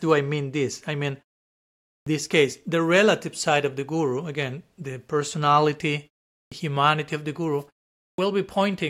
do I mean this? I mean, this case, the relative side of the guru, again, the personality, humanity of the guru, will be pointing,